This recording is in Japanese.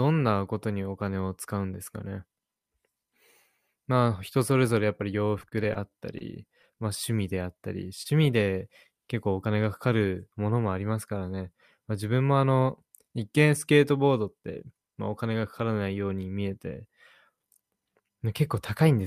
どんなことにお金を使うんですかね。まあ人それぞれやっぱり洋服であったり、まあ趣味であったり、趣味で結構お金がかかるものもありますからね。まあ、自分もあの、一見スケートボードって、まあ、お金がかからないように見えて、結構高いんで